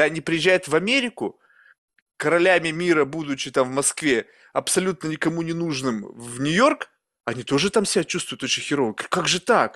они приезжают в Америку, королями мира, будучи там в Москве, абсолютно никому не нужным в Нью-Йорк, они тоже там себя чувствуют очень херово. Как, как же так?